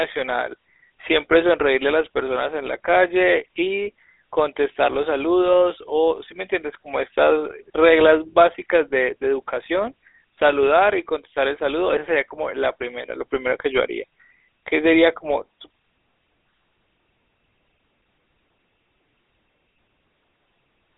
nacional, siempre sonreírle a las personas en la calle y contestar los saludos o, si me entiendes, como estas reglas básicas de, de educación, saludar y contestar el saludo, esa sería como la primera, lo primero que yo haría. ¿Qué sería como